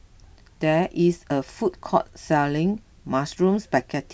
there is a food court selling Mushroom Spaghetti